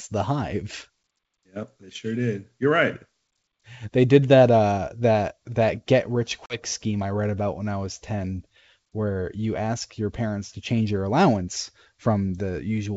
the hive yep they sure did you're right they did that uh that that get rich quick scheme I read about when I was 10 where you ask your parents to change your allowance from the usual